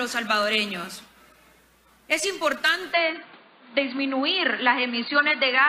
los salvadoreños. Es importante disminuir las emisiones de gas